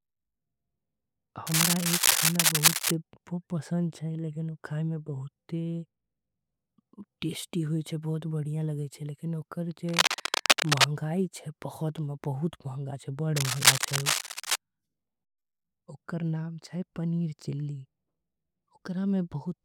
हमरा एक खाना बहुत पसंद छे लेकिन ऊ बहुत। टेस्टी छे बढ़ महंगा, आऊ बहुत महंगा छे ओकर। नाम छे पनीर चिली ओकरा में बहुत